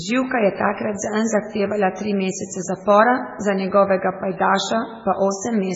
Tožilka je takrat zanj zahtevala tri mesece zapora, za njegovega pajdaša pa osem